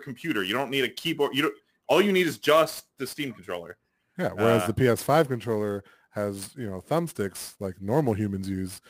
computer you don't need a keyboard you don't all you need is just the steam controller yeah whereas uh, the ps5 controller has you know thumbsticks like normal humans use